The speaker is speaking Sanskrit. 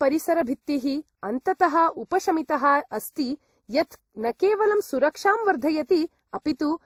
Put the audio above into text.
परिसरभित्तिः अन्ततः उपशमितः अस्ति यत् न केवलं सुरक्षां वर्धयति अपितु